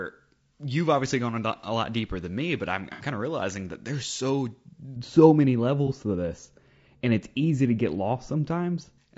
you've obviously gone a lot deeper than me, but I'm kind of realizing that there's so so many levels to this, and it's easy to get lost sometimes